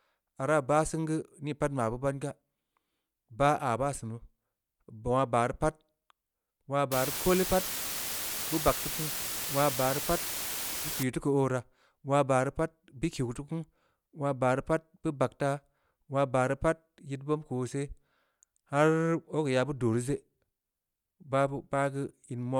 araa bah sen geu, nii pat maa beu ban gaa, bah aah baa sunu, wong aah baa rii pat, wong aah baa rii koole pat, beu bag teu kunu, wong aah baa rii pat, beu pii teu keu oo raa. wong aah baa rii pat, beu kiuw teu kunu, wong aah baa rii pat, beu bag taa, harr! Abu ko ya beu dooh teu je. babeu bah geu, in